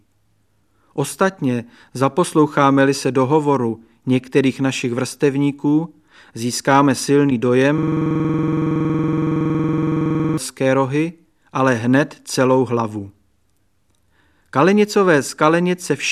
Ostatně, zaposloucháme-li se do hovoru některých našich vrstevníků, získáme silný dojem, volské rohy, ale hned celou hlavu. Kalenicové z Kalenice